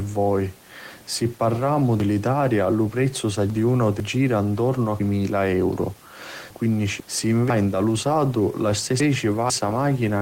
voi. Si parramu di na utilitaria lu prezzu s'aggira ntornu a quinnicimila euru, si nveci vai nta l'usatu la stessa machina